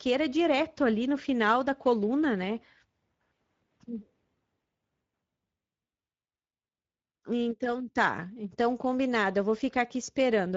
direto ali no final da coluna, né? Então tá. Então combinado. Eu vou ficar aqui esperando.